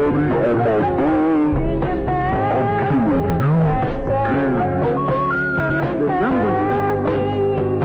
ready and my I'm killing you